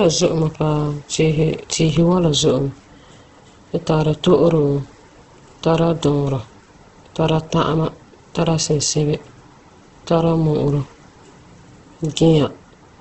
zo'e mɛ paa. Tiisi wɔla zo'e mɛ. Tu tari to'oro, tara duurɔ, tara ta'ama, tara sinsibi, tara mu'uro. Gĩa,